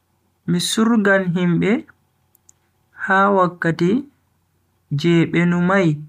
Mi surgan himbe ha wakkati je be numai.